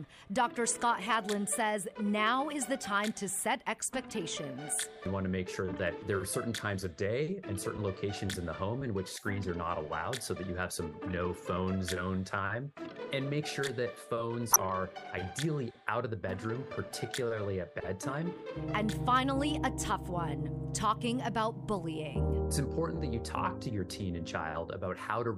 Dr. Scott Hadland says now is the time to set expectations. We want to make sure that there are certain times of day and certain locations in the home in which screens are not allowed so that you have some no phone zone time and make sure that phones are ideally out of the bedroom, particularly at bedtime. And finally, a tough one talking about bullying. It's important that you talk to your teen and child about how to